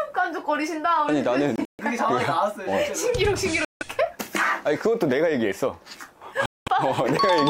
깐족거리신다. 아니 나는 그, 그게 정확히 나왔어요. 어. 신기록 신기록 아니 그것도 내가 얘기했어. 오빠. 어, 내가